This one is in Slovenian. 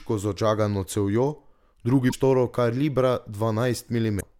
z odžagano cevjo, drugi pištolo kalibra dvanajst milimetrov.